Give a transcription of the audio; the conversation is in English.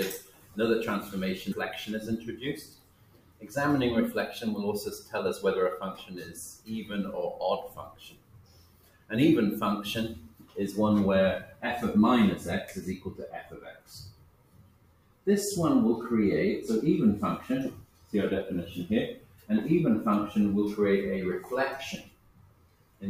another transformation reflection is introduced. Examining reflection will also tell us whether a function is even or odd function. An even function is one where f of minus x is equal to f of x. This one will create, so even function, see our definition here, an even function will create a reflection